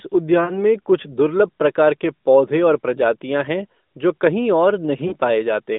उद्यान में कुछ दुर्लभ प्रकार के पौधे और प्रजातियाँ हैं जो कहीं और नहीं पाए जाते